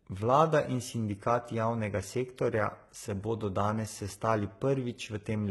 Vlada in sindikati javnega sektorja se bodo danes sestali prvič v tem